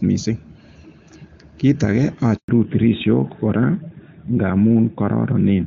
mising. Kit age axheru tirishok kora amun kororonen.